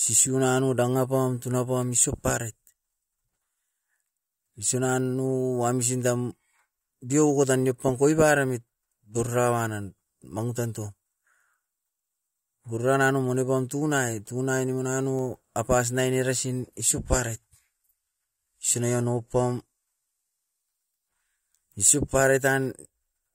sisiu nanou dangapam tunapam isop paraet. Isonan nou wamsin tam diokot taniop koiki baremit purura wan nan. Mangutan toum, uran nanu monepam tunai. Tunai nimun nanou half pas nine eresin isop paraet, sunai anoupam isop paraet tan